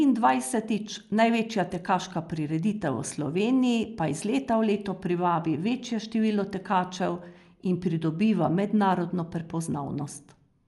triindvajsetič, največja tekaška prireditev v Sloveniji pa iz leta v leto privabi večje število tekačev in pridobiva mednarodno prepoznavnost.